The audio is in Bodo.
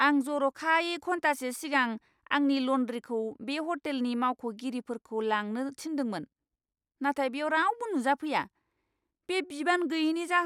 आं जर'खायै घन्टासे सिगां आंनि ल'न्ड्रीखौ बे ह'टेलनि मावख'गिरिफोरखौ लांनो थिन्दोंमोन, नाथाय बेव रावबो नुजाफैया। बे बिबान गैयैनि